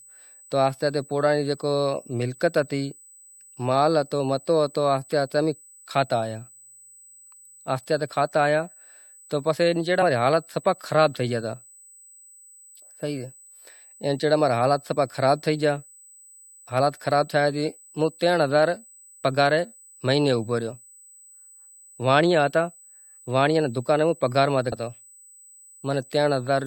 تو آہستہ اہستہ پوڑا نی جیکو ملکیت ہتی، مال ہتو متو ہتو آہستہ آہستہ امے کھاتا آیا۔ آہستے آہستے کھاتا آیا تو پسے اینا چیڑے ماری حالت سفا خراب تھئی گیا تا۔ سیح سے۔ این چیڑا مارا حالات سفا خراب تھئی گیا ، حالاات خراب تھایا تی مو تین ہزار پگار مہینو اوبھو ریو۔ وانڑیا ہتا وانڑیا نا دکانے ہوں پگار ماتے کماتو ۔ منے تین ہزار